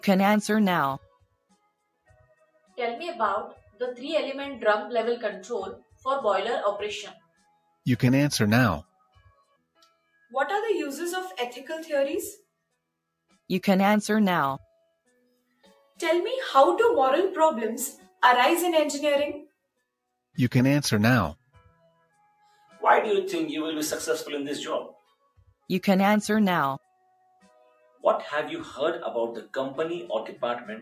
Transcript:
can answer now. Tell me about the three element drum level control for boiler operation. You can answer now theories? You can answer now. Tell me how do moral problems arise in engineering? You can answer now. Why do you think you will be successful in this job? You can answer now. What have you heard about the company or department